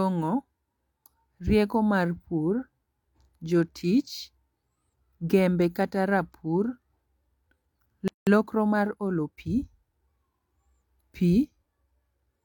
malong'o, rieko mar pur, jotich, gembe kata rapur, lokro mar olo pi, pi,